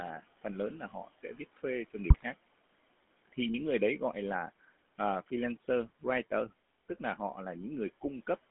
phần lớn là họ sẽ viết thuê cho người khác. Thì những người đấy gọi là uh, freelancer writer tức là họ là những người cung cấp